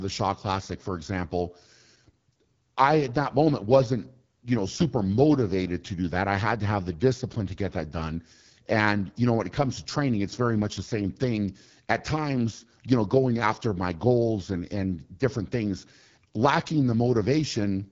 the Shaw Classic, for example, I at that moment wasn't you know super motivated to do that. I had to have the discipline to get that done. And you know when it comes to training, it's very much the same thing. At times, you know, going after my goals and and different things, lacking the motivation